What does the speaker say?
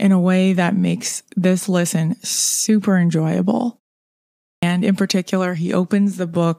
in a way that makes this listen super enjoyable. And in particular, he opens the book